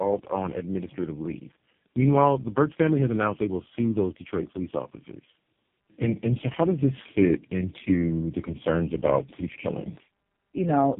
are on administrative leave. Meanwhile, the Burks family has announced they will sue those Detroit police officers. And, and so, how does this fit into the concerns about police killings? You know,